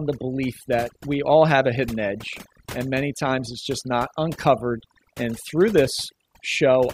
the belief that we all have a hidden edge and many times it's just not uncovered and through this show,